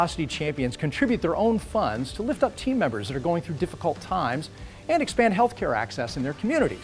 champions contribute their own funds to lift up team members that are going through difficult times and expand healthcare access in their communities.